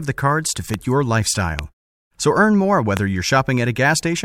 the cards to fit your lifestyle. So earn more whether you're shopping at a gas station